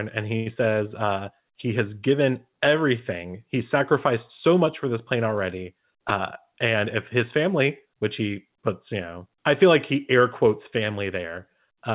and he says, uh, he has given everything. He sacrificed so much for this plane already. Uh, and if his family, which he puts, you know, I feel like he air quotes family there, uh,